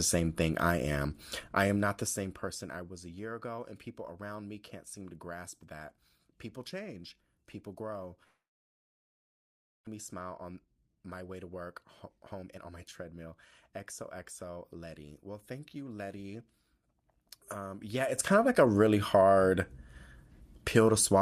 same thing I am. I am not the same person I was a year ago, and people around me can't seem to grasp that people change, people grow. me smile on my way to work, ho- home, and on my treadmill. XOXO Letty. Well, thank you, Letty. Um, yeah, it's kind of like a really hard pill to swallow